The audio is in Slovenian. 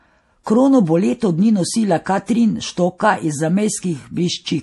Krono bo leto dni nosila Katrin Štoka iz zamejskih Briščikov.